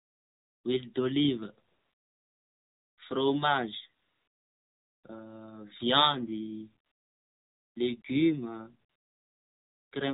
hoily dôliva, Fromazy, viandy, legioma, kraimy